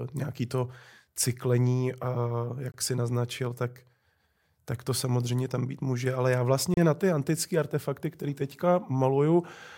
nějaký to cyklení, jak si naznačil, tak tak to samozřejmě tam být může. Ale já vlastně na ty antické artefakty, které teďka maluju,